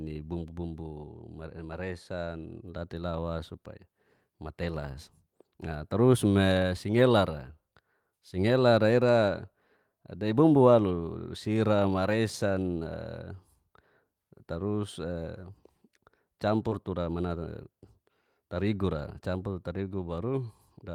ni bumbu-bumbu maresan latela wa supai mtelas, terus me singelar'a ira dei bumbu walu sira, maresa, campur tura tarigura campu tu tarigu baru